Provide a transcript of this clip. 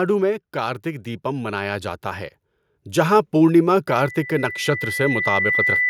ناڈو میں، کارتک دیپم منایا جاتا ہے جہاں پورنیما کرتّکا نکشتر سے مطابقت رکھتی